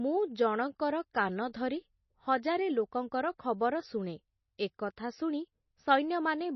ମୁଁ ଜଣଙ୍କର କାନ ଧରି, ହଜାରେ ଲୋକଙ୍କର ଖବର ଶୁଣେ, ଏକଥା ଶୁଣି, ସୈନ୍ୟମାନେ